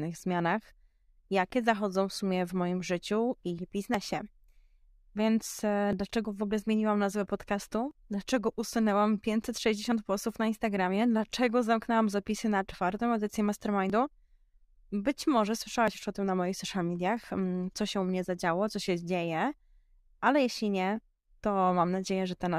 zmianach, jakie zachodzą w sumie w moim życiu i biznesie. Więc e, dlaczego w ogóle zmieniłam nazwę podcastu? Dlaczego usunęłam 560 postów na Instagramie? Dlaczego zamknęłam zapisy na czwartą edycję Mastermindu? Być może słyszałaś już o tym na moich social mediach, mm, co się u mnie zadziało, co się dzieje, ale jeśli nie, to mam nadzieję, że ten